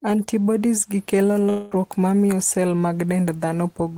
Antibodiesgi kelo lokruok mamiyo cell mag dend dhano